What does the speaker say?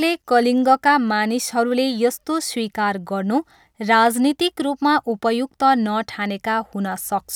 कलिङ्गका मानिसहरूले यस्तो स्वीकार गर्नु राजनीतिक रूपमा उपयुक्त नठानेका हुन सक्छन्।